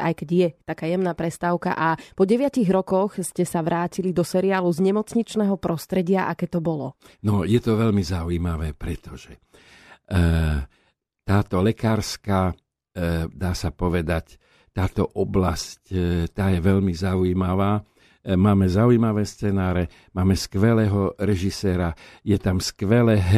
aj keď je taká jemná prestávka. A po deviatich rokoch ste sa vrátili do seriálu z nemocničného prostredia, aké to bolo. No, je to veľmi zaujímavé, pretože e, táto lekárska, e, dá sa povedať, táto oblasť e, tá je veľmi zaujímavá. E, máme zaujímavé scenáre, máme skvelého režiséra, je tam skvelé